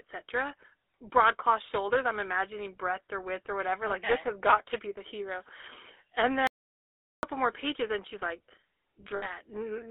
etc. Broadcloth shoulders. I'm imagining breadth or width or whatever. Like this has got to be the hero. And then couple more pages and she's like, "Drat, n-